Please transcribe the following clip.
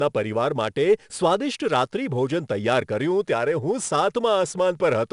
પરિવાર માટે સ્વાદિષ્ટ રાત્રિભોજન તૈયાર કર્યું ત્યારે હું સાતમા આસમાન પર